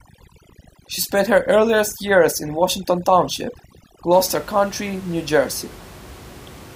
She spent her earliest years in Washington Township, Gloucester County, New Jersey.